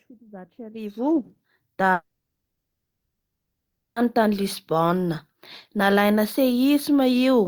fitonjato sy arivo tany Li-Lisbonne. La nisy avao koa ny seisme aa,